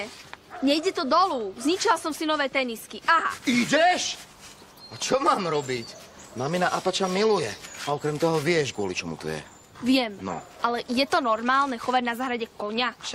Nejde to dolu. Zničila som si nové tenisky. Aha. Ideš? A čo mám robiť? Mamina Apača miluje. A okrem toho vieš, kvôli čomu to je. Viem. No. Ale je to normálne chovať na zahrade konia?